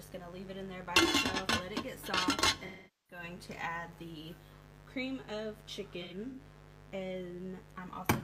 just gonna leave it in there by itself, let it get soft, and going to add the cream of chicken and I'm also